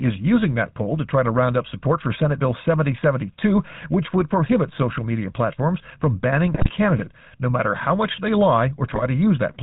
is using that poll to try to round up support for Senate Bill 7072, which would prohibit social media platforms from banning a candidate, no matter how much they lie or try to use that